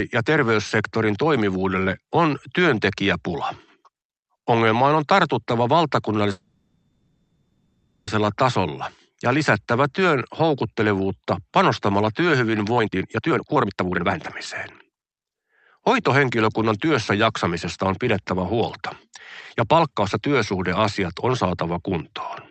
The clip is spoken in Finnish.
ja terveyssektorin toimivuudelle on työntekijäpula. Ongelmaan on tartuttava valtakunnallisella tasolla ja lisättävä työn houkuttelevuutta panostamalla työhyvinvointiin ja työn kuormittavuuden vähentämiseen. Hoitohenkilökunnan työssä jaksamisesta on pidettävä huolta ja palkkaussa työsuhdeasiat on saatava kuntoon.